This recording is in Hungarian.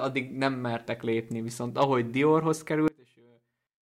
addig nem mertek lépni, viszont ahogy Diorhoz került, és ő